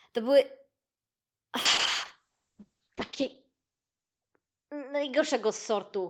to były ach, takie najgorszego sortu